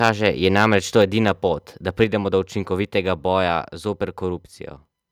kaže, je namreč to edina pot, da pridemo do učinkovitega boja zoper korupcijo.